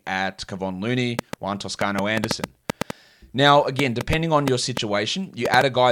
at Kevon Looney, Juan Toscano Anderson. Now, again, depending on your situation, you add a guy